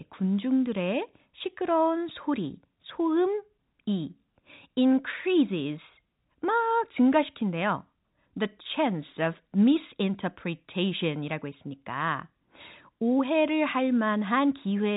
군중들의 시끄러운 소리, 소음이 increases 막 증가시킨대요. the chance of misinterpretation이라고 했으니까 오해를 할 만한 기회를